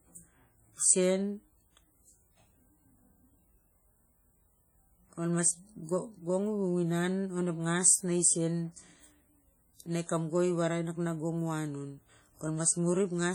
useu gong u inan onep ngas na i sen ep kamgoi i warai nak na gong u inan on mun i ep ngas